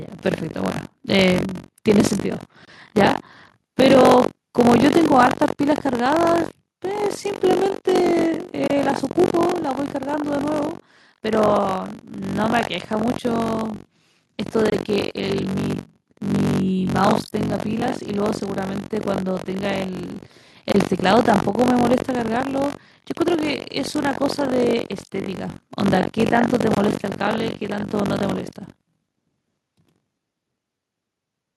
ya, perfecto, bueno, eh, tiene sentido, ¿ya? Pero como yo tengo hartas pilas cargadas, pues simplemente eh, las ocupo, las voy cargando de nuevo. Pero no me aqueja mucho esto de que el, mi, mi mouse tenga pilas y luego seguramente cuando tenga el, el teclado tampoco me molesta cargarlo. Yo creo que es una cosa de estética. Onda, ¿qué tanto te molesta el cable? ¿Qué tanto no te molesta?